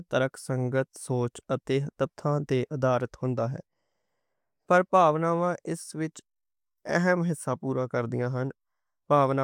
ترق سنگت سوچ اتے تتھاں تے اَدارِت ہُندا ہے، پر پاوناؤں اس وچ اہم حصّہ پُورا کر دیندیاں ہیں۔ پاوناؤں